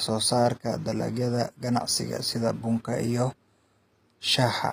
soo saarka dalagyada ganacsiga sida bunka iyo shaaha.